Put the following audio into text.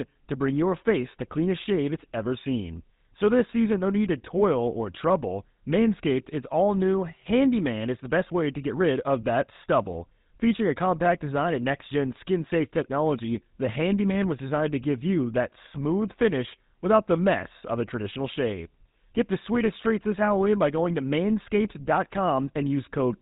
to bring your face the cleanest shave it's ever seen. So this season, no need to toil or trouble. Manscaped is all new Handyman is the best way to get rid of that stubble. Featuring a compact design and next gen skin safe technology, the Handyman was designed to give you that smooth finish without the mess of a traditional shave. Get the sweetest treats this Halloween by going to manscaped.com and use code